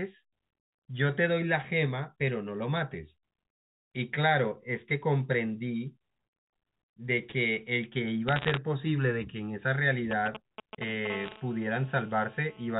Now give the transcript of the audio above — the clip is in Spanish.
yo te doy la gema, pero no lo mates. Y claro, es que comprendí de que el que iba a ser posible de que en esa realidad eh, pudieran salvarse iba